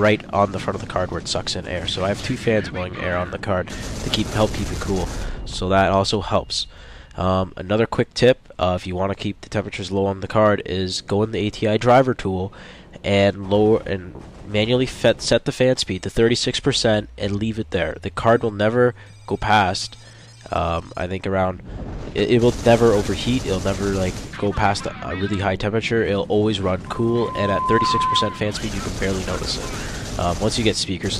right on the front of the card where it sucks in air. So I have two fans blowing air on the card to keep help keep it cool. So that also helps. Um, another quick tip, uh, if you want to keep the temperatures low on the card, is go in the ATI driver tool and lower and manually set the fan speed to 36% and leave it there. The card will never go past um, I think around, it, it, will never overheat. It'll never like go past a really high temperature. It'll always run cool. And at 36% fan speed, you can barely notice it. Um, once you get speakers and